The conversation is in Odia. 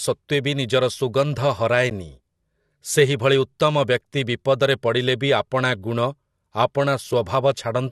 ସତ୍ୱେ ବି ନିଜର ସୁଗନ୍ଧ ହରାଏନି, ସେହିଭଳି ଉତ୍ତମ ବ୍ୟକ୍ତି ବିପଦରେ ପଡ଼ିଲେ ବି ଆପଣା ଗୁଣ, ଆପଣା ସ୍ୱଭାବ ଛାଡ଼ନ୍ତି